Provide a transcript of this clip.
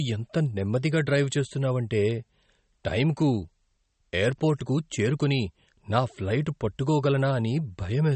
ఎంత నెమ్మదిగా డ్రైవ్ చేస్తున్నావంటే, టైంకు ఎయిర్పోర్ట్కు చేరుకొని, నా ఫ్లైట్ పట్టుకోగలనా అని